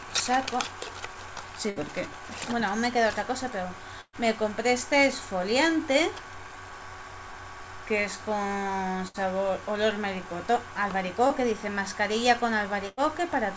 saco sí porque bueno aún me queda otra cosa pero me compré este esfoliante que es con sabor olor maricoto, albaricoque, dice mascarilla con albaricoque para